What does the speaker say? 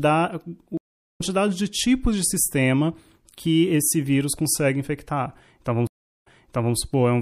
quantidade, quantidade de tipos de sistema que esse vírus consegue infectar. Então, vamos supor, é um